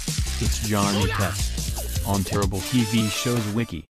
next, it's Johnny Test on Terrible TV Shows Wiki.